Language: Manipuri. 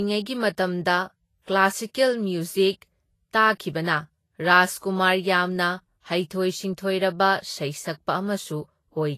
ꯇꯧꯔꯤꯉꯩꯒꯤ ꯃꯇꯝꯗ ꯀ꯭ꯂꯥꯁꯤꯀꯦꯜ ꯃ꯭ꯌꯨꯖꯤꯛ ꯇꯥꯈꯤꯕꯅ ꯔꯥꯖꯀꯨꯃꯥꯔ ꯌꯥꯝꯅ ꯍꯩꯊꯣꯏ ꯁꯤꯡꯊꯣꯏꯔꯕ ꯁꯩꯁꯛꯄ ꯑꯃꯁꯨ